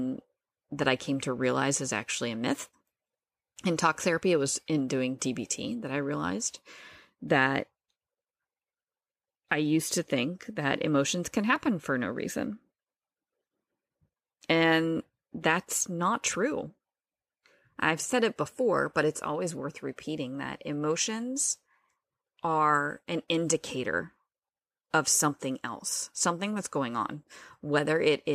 that I came to realize is actually a myth. In talk therapy, it was in doing DBT that I realized that I used to think that emotions can happen for no reason. And that's not true. I've said it before, but it's always worth repeating that emotions are an indicator of something else, something that's going on, whether it